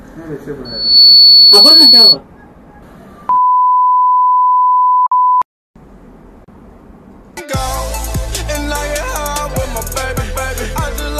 नहीं वैसे बोल रहा था हाँ बोल ना क्या हुआ